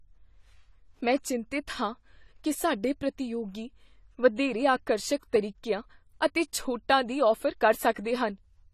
ਮੈਂ ਚਿੰਤਤ ਹਾਂ ਕੀ ਸਾਡੇ ਪ੍ਰਤੀਯੋਗੀ ਵਧੇਰੇ ਆਕਰਸ਼ਕ ਤਰੱਕੀਆਂ ਅਤੇ ਛੋਟਾਂ ਦੀ ਔਫ਼ਰ ਕਰ ਸਕਦੇ ਹਨ।